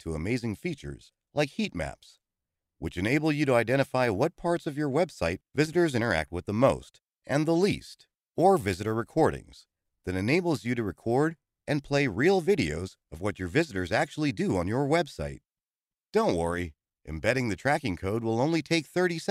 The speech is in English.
to amazing features like heat maps, which enable you to identify what parts of your website visitors interact with the most and the least, or visitor recordings that enables you to record and play real videos of what your visitors actually do on your website. Don't worry, embedding the tracking code will only take 30